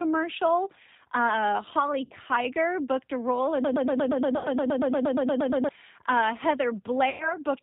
commercial. Uh, Holly Kiger booked a role in Uh, Heather Blair booked